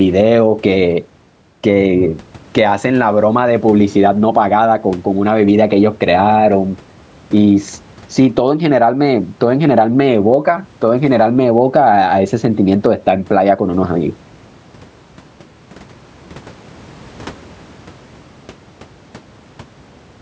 video que, que, que hacen la broma de publicidad no pagada con, con una bebida que ellos crearon. Y s- sí, todo en general me, todo en general me evoca, todo en general me evoca a, a ese sentimiento de estar en playa con unos amigos.